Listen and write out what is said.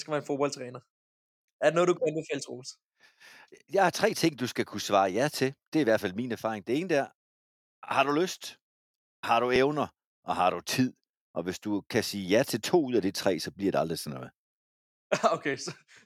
skal være en fodboldtræner. Er det noget, du kan anbefale, Troels? Jeg har tre ting, du skal kunne svare ja til. Det er i hvert fald min erfaring. Det ene der, har du lyst? Har du evner? Og har du tid? Og hvis du kan sige ja til to ud af de tre, så bliver det aldrig sådan noget. Okay, så,